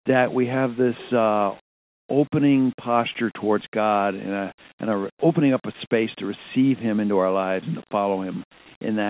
that we have this uh, opening posture towards God and a, and a opening up a space to receive Him into our lives and to follow Him in that